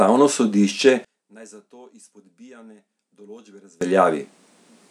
Ustavno sodišče naj zato izpodbijane določbe razveljavi.